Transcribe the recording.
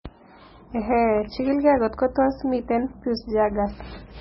Ehee kichig'ile kotko tos mito Peutz Jeghers